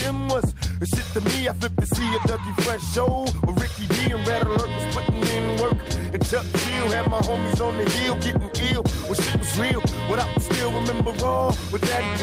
was to me, I flip to see a Dougie Fresh show with Ricky D and Red Alert was putting in work. And Chuck Chill had my homies on the hill getting ill when shit was real. What I still remember raw. with that